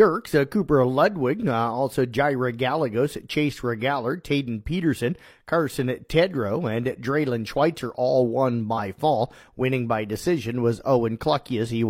Dirks, uh, Cooper Ludwig, uh, also Jaira Gallegos, Chase Regaller, Taden Peterson, Carson Tedrow, and Draylen Schweitzer all won by fall. Winning by decision was Owen Clucky as he